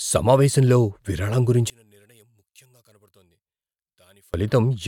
సమావేశంలో విరాళం గురించిన నిర్ణయం ముఖ్యంగా కనబడుతోంది, దాని ఫలితం